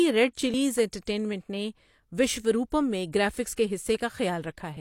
Red chillies entertainment نے وشوروپم میں graphics کے حصے کا خیال رکھا ہے۔